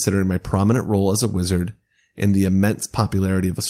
considering my prominent role as a wizard and the immense popularity of